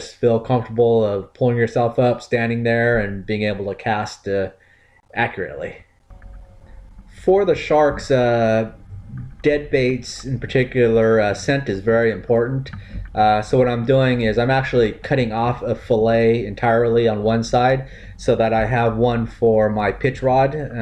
feel comfortable of pulling yourself up, standing there, and being able to cast uh, accurately. For the sharks, uh, dead baits in particular, uh, scent is very important. Uh, so what I'm doing is I'm actually cutting off a fillet entirely on one side, so that I have one for my pitch rod, and